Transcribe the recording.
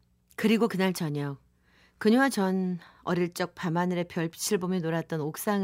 그리고 그날 저녁 그녀와 전 어릴 적 밤하늘의 별빛을 보며 놀았던 옥상을